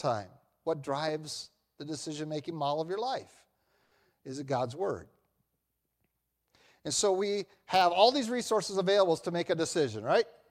time. What drives the decision making model of your life? Is it God's word? And so we have all these resources available to make a decision, right?